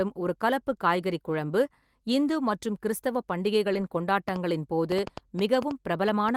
ஒரு கலப்பு காய்கறி குழம்பு, இந்து மற்றும் கிறிஸ்தவ பண்டிகைகளின் கொண்டாட்டங்களின் போது மிகவும் பிரபலமான